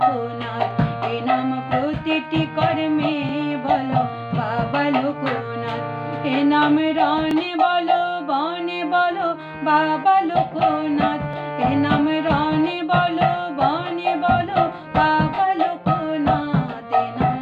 নাম রনে বলো বনে বলো বাবা লোকনাথ এ নাম রনে বলো বনে বলো বাবা লোকনাথ এ নাম